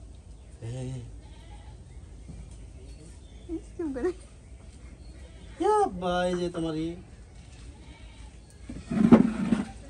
হ্যাঁ। তোমার